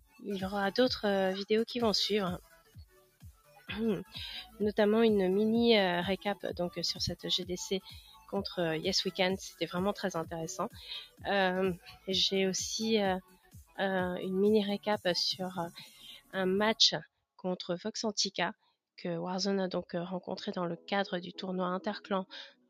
y aura d'autres vidéos qui vont suivre. notamment une mini euh, récap donc, euh, sur cette GDC contre euh, Yes Weekend, c'était vraiment très intéressant. J'ai aussi une mini récap sur un match contre Vox Antica que Warzone a donc rencontré dans le cadre du tournoi interclan